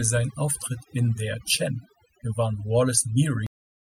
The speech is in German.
seinen Auftritt in "Der Champ" gewann Wallace Beery